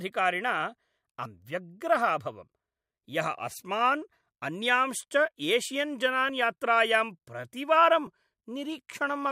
अहं व्यग्रः अभवम्, यः अस्मान्, अन्यांश्च एशियन्जनान् यात्रायां प्रतिवारं निरीक्षणम्